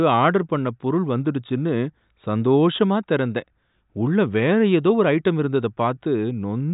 Order பண்ண பொருள் வந்துடுச்சுன்னு சந்தோஷமா திறந்தேன். உள்ள வேற ஏதோ ஒரு ஐட்டம் இருந்தத பாத்து நொந்து